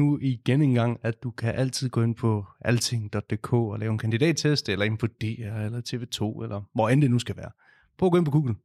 nu igen en gang, at du kan altid gå ind på alting.dk og lave en kandidattest, eller ind på DR, eller TV2, eller hvor end det nu skal være. Prøv at gå ind på Google